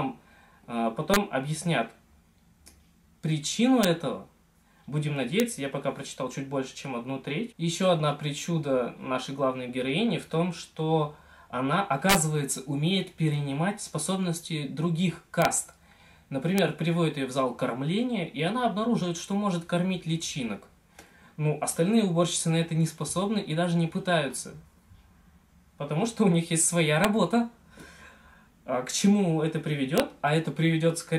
нам э, потом объяснят причину этого. Будем надеяться, я пока прочитал чуть больше, чем одну треть. Еще одна причуда нашей главной героини в том, что она, оказывается, умеет перенимать способности других каст. Например, приводит ее в зал кормления, и она обнаруживает, что может кормить личинок. Ну, остальные уборщицы на это не способны и даже не пытаются. Потому что у них есть своя работа. А к чему это приведет? А это приведет, скорее